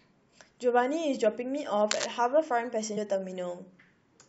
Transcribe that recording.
Jovani is dropping me off at HarbourFront Passenger Terminal